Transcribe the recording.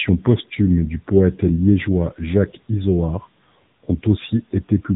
posthumes du poète liégeois Jacques Izoard ont aussi été